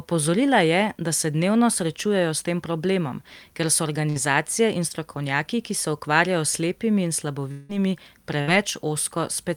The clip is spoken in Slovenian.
Opozorila je, da se dnevno srečujejo s tem problemom, ker so organizacije in strokovnjaki, ki se ukvarjajo s slepimi in slabovidnimi, preveč ozko